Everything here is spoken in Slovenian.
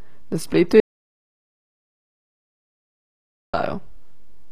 Na spletu izdajo.